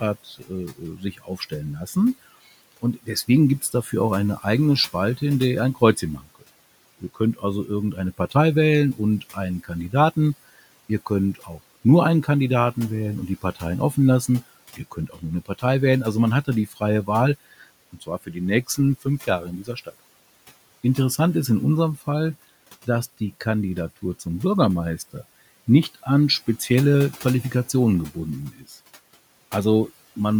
Stadtrat äh, sich aufstellen lassen. Und deswegen gibt es dafür auch eine eigene Spalte, in der ihr ein Kreuzchen machen könnt. Ihr könnt also irgendeine Partei wählen und einen Kandidaten. Ihr könnt auch nur einen Kandidaten wählen und die Parteien offen lassen. Ihr könnt auch nur eine Partei wählen. Also man hat da die freie Wahl und zwar für die nächsten fünf Jahre in dieser Stadt. Interessant ist in unserem Fall, dass die Kandidatur zum Bürgermeister nicht an spezielle Qualifikationen gebunden ist. Also man